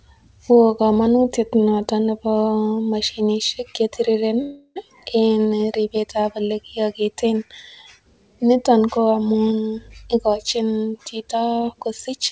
Oh kamanutiet nebo mashinisiek chetirirendos en ribsetab olikiageten. Niton ko amuun ikochin chito kosich